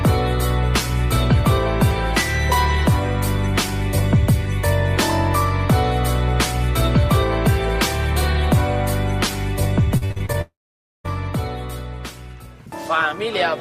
Familia,